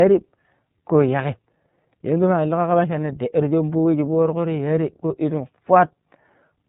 yarem ko yaken, yanzu ma illukam kama shana tang deɗɗiro shomvo we yare irin fwat